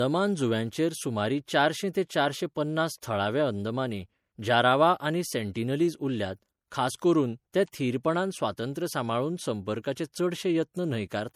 अंदमान जुंव्यांचेर सुमार चारशी ते चारशे पन्नास थळावे अंदमानी, जारावा आनी सेंटिनलीज उरल्यात, खास करून, ते थीरपणान स्वातंत्र्य सांबाळून संपर्काचे चडशे यत्न न्हयकारतात.